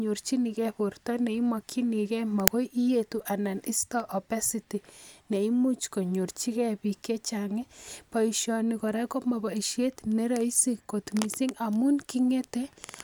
inyorchigee borto neimokyinigee makoi iyetu ana istoo obesity neimuch konyorchigee biik chechang. Boisioni kora koma boisiet ne roisi amun king'ete